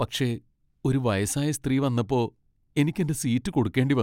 പക്ഷെ ഒരു വയസ്സായ സ്ത്രീ വന്നപ്പോ എനിക്ക് എന്റെ സീറ്റ് കൊടുക്കേണ്ടിവന്നു